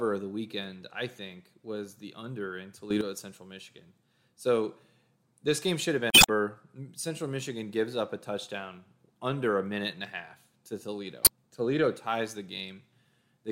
of the weekend, I think, was the under in Toledo at Central Michigan. So this game should have been over. Central Michigan gives up a touchdown under a minute and a half to Toledo. Toledo ties the game. They